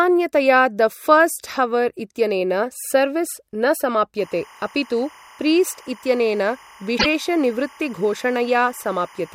सामान्यतया the last hour इत्यनेन service न समाप्यते, अपितु प्रीस्ट् इत्यनेन विशेषनिवृत्तिघोषणया समाप्यते।